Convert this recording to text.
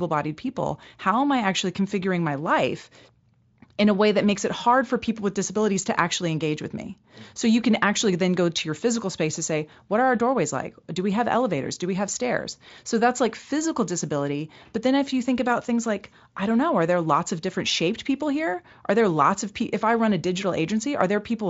bodied people, how am I actually configuring my life in a way that makes it hard for people with disabilities to actually engage with me. So you can actually then go to your physical space to say, what are our doorways like? Do we have elevators? Do we have stairs? So that's like physical disability. But then if you think about things like, I don't know, are there lots of different shaped people here? Are there lots of people? If I run a digital agency, are there people